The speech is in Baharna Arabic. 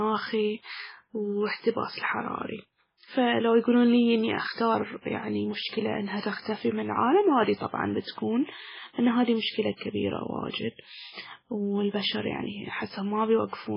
المناخي والاحتباس الحراري. فلو يقولون ليي اني اختار مشكلة انها تختفي من العالم هاذي طبعاً بتكون لأن هاذي مشكلة كبيرة واجد. والبشر يعني أحسهم ما بيوقفون